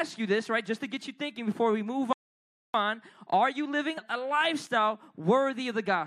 ask you this, right? Just to get you thinking before we move on, are you living a, a lifestyle worthy of the gospel?